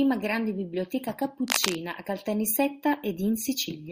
grande biblioteca cappuccina a Caltanissetta ed in Sicilia.